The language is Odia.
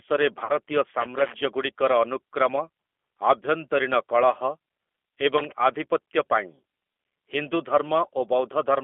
ଭାରତୀୟ ସାମ୍ରାଜ୍ୟଗୁଡ଼ିକର ଅନୁକ୍ରମ, ଆଭ୍ୟନ୍ତରୀଣ କଳହ, ଏବଂ ଆଧିପତ୍ୟ ପାଇଁ ହିନ୍ଦୁଧର୍ମ ଓ ବୌଦ୍ଧଧର୍ମ